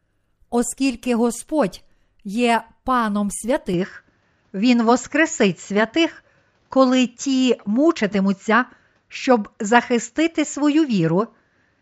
Оскільки Господь є Паном святих, Він воскресить святих, коли ті мучитимуться, щоб захистити свою віру,